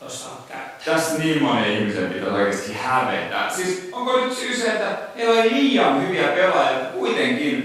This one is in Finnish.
olisi saanut käyttää. Tässä niin monen ihmisen pitäisi oikeasti hävetä. Siis onko nyt syy se, että heillä oli liian hyviä pelaajia, jotka kuitenkin